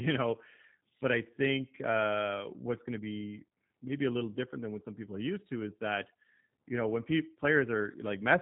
you know, but I think uh, what's going to be maybe a little different than what some people are used to is that you know when pe- players are like